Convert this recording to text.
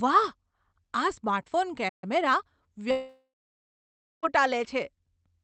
વાહ! આ smartphone camera ફોટા લે છે.